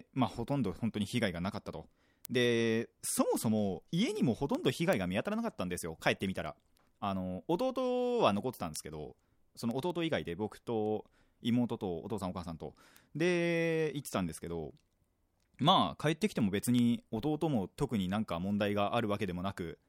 まあほとんど本当に被害がなかったと。で、そもそも家にもほとんど被害が見当たらなかったんですよ、帰ってみたら。あの弟は残ってたんですけどその弟以外で僕と妹とお父さんお母さんとで行ってたんですけどまあ帰ってきても別に弟も特になんか問題があるわけでもなく